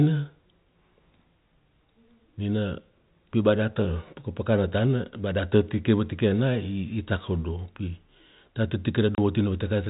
nina pi ba data pakapakana tana ba datatike vatikena itakado, pi datatike ra dovotina vatikai